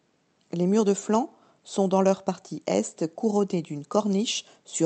Les murs de flanc sont, dans leur partie Est, couronnés d'une corniche sur